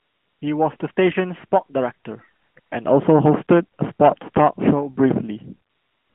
He was the station's sports director and also hosted a sports talk show briefly.